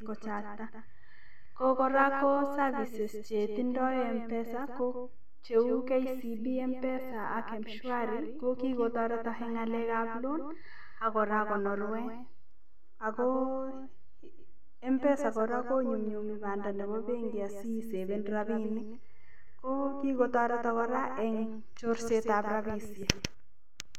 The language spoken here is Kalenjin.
kochakta ago kora ko services che tindo M-Pesa ko cheu KCB M-Pesa ak M-Shwari ko kigotoreton en ngalek ab loan ak kora konrwet ago M-Pesa kora konyumnyumi banda nebo benki asiseven rabinik ko kitoreton kora en chorset ab rabishek.